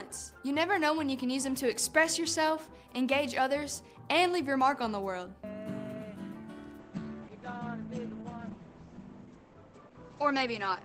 talents. You never know when you can use them to express yourself, engage others, and leave your mark on the world. The or maybe not.